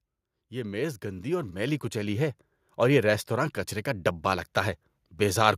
یہ میز گندی اور میلی کچیلی ہے اور یہ ریستوراں کچرے کا ڈبہ لگتا ہے، بیزار